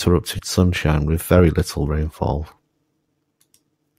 uninterrupted sunshine with very little rainfall.